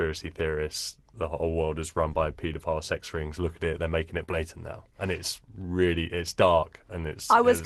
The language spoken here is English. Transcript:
theorists the whole world is run by paedophile sex rings. Look at it; they're making it blatant now, and it's really it's dark and it's. I was